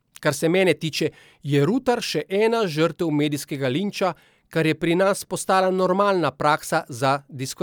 Kar se mene tiče, je Rutar še ena žrtev medijskega linča, kar je pri nas postala normalna praksa za